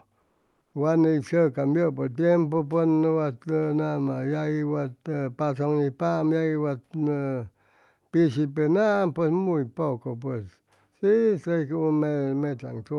wa ney tzʉcam yʉpʉ tiempu pʉn wat nama yagui wat pazʉŋ nipaam yagui wat pishi penaam pues muy poco pues si segun mechaŋ